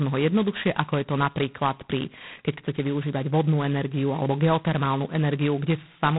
mnoho jednoduchšie, ako je to napríklad pri, keď chcete využívať vodnú energiu alebo geotermálnu energiu, kde samozrejme